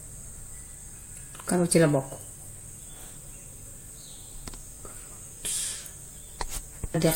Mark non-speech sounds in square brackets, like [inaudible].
Karoot ci la bokk. [noise] Lool de